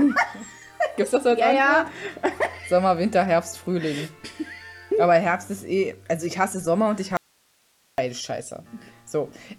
Gibt's das als ja, Ja. Sommer, Winter, Herbst, Frühling. Aber Herbst ist eh. Also ich hasse Sommer und ich hasse beides scheiße. So,